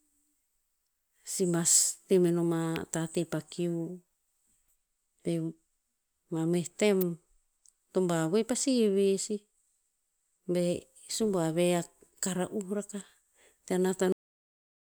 Simas te menom a tate pa kiu. Tem, mameh tem, toba voe pasi heve sih, ba e subuav e a kara'uh rakah, ta nat